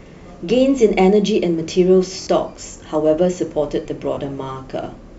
gains in energy and materials stocks however supported the broader marker